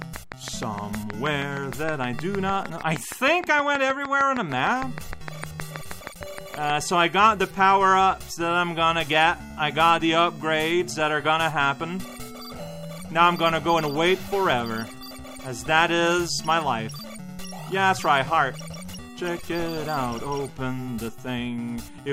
somewhere that I do not know. I think I went everywhere on a map. Uh, so I got the power-ups that I'm gonna get. I got the upgrades that are gonna happen. Now I'm gonna go and wait forever. As that is my life. Yeah, that's right, heart. Check it out, open the thing. It